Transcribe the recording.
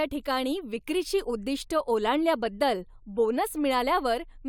ठिकाणी विक्रीची उद्दिष्टं ओलांडल्याबद्दल बोनस मिळाल्यावर